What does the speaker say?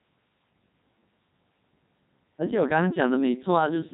而且我刚刚讲的没错啊，就